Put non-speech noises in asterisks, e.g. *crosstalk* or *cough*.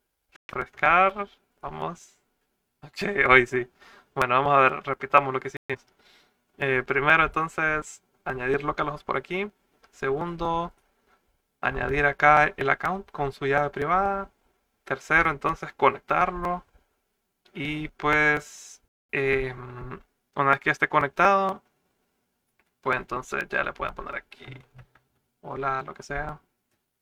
Refrescar. Vamos. Ok, *laughs* hoy sí. Bueno, vamos a ver, repitamos lo que hicimos. Eh, primero, entonces, añadir localhost por aquí. Segundo, añadir acá el account con su llave privada. Tercero, entonces, conectarlo. Y pues eh, una vez que esté conectado, pues entonces ya le pueden poner aquí hola, lo que sea.